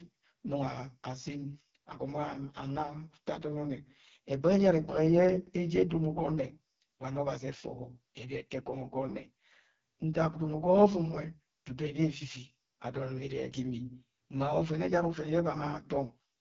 nongo asem, agomo ana ato adon onne Egbeghe jara egbe ghe ye eje edomo ga onne. Ntak domo ga ovovom nwe dudu ebi evivi adon onne me ere le ga immi. Ma oven ye ebanga dong